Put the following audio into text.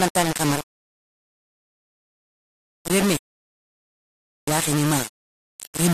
tani nkama rek, rémé yakhé ni ma, rémé